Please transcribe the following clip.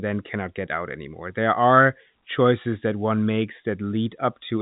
then cannot get out anymore. There are choices that one makes that lead up to